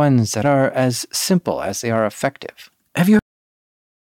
ones that are as simple as they are effective. Have you